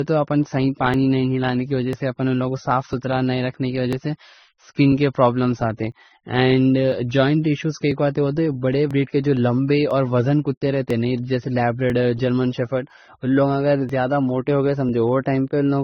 اپنے پانی نہیں لانے کی وجہ سے، اپنے لوگ صاف ستھرا نہیں رکھنے کی وجہ سے، سکن کے پرابلمز آتے۔ جوائنٹ ایشوز کائیں کوں آتے، بڑے بریڈ کے جو لمبے اور وزن کتے رہتے، جیسے لیبریڈر، جرمن شیفرد؛ اگر زیادہ موٹے ہو گئے سمجھیں وہ ٹائم پر انہوں